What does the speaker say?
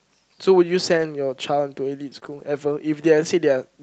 so would you send your child into elite school ever if they are let's say their